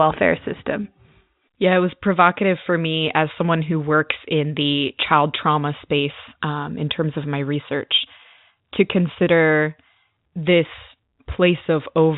welfare system. Yeah, it was provocative for me as someone who works in the child trauma space um, in terms of my research to consider this place of